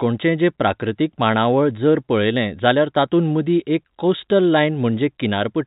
काणकोणचे जे प्राकृतीक मांडावळ जर पळयलें जाल्यार तातूंत मदीं एक कॉस्टल लायन म्हणजे किनार